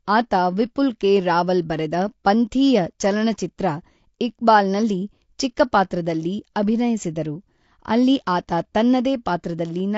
ಆತ ವಿಪುಲ್ ಕೆ. ರಾವಲ್ ಬರೆದ ಪಂಥೀಯ ಚಲನಚಿತ್ರ ಇಕ್ಬಾಲ್‌ನಲ್ಲಿ ಚಿಕ್ಕಪಾತ್ರವದಲ್ಲಿ ಅಭಿನಯಿಸಿದರು, ಅಲ್ಲಿ ಆತ ತನ್ನದೇ ಪಾತ್ರದಲ್ಲಿ